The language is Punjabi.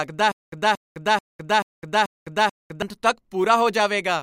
ਲੱਗਦਾ ਅੰਤ ਤੱਕ ਪੂਰਾ ਹੋ ਜਾਵੇਗਾ।